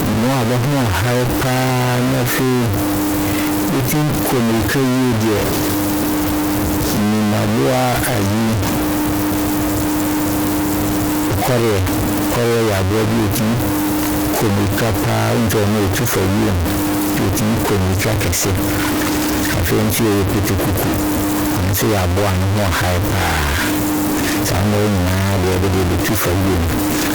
Mmoa a bɛho ɔhare na afei bɛtumi kɔ mmirika yie deɛ, menim aboa ɔkɔdeɛ. Ɔkɔdeɛ yɛ aboa bi a, ɔtumi kɔ mmirika paa. Wahu sɛ ɔno deɛ ɔtumi tu fa wiem nti, ɔtumi kɔ mmirika kese. Afei nso, yɛwɔ Pɛtɛkuku, ɔno nso yɛ aboa a ne ho ɔhare paa. Saa mmoa yi nyinaa deɛ, bɛdeɛ bɛtumi tu fa wiem.